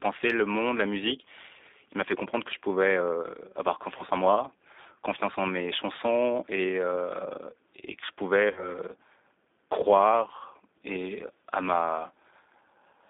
penser le monde, la musique, il m'a fait comprendre que je pouvais euh, avoir confiance en moi, confiance en mes chansons et, euh, et que je pouvais croire et à ma